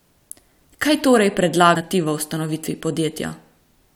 Kaj torej predlagam alternativo ustanovitvi podjetja?